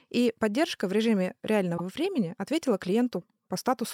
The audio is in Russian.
и поддержка в режиме реального времени ответила клиенту по статусу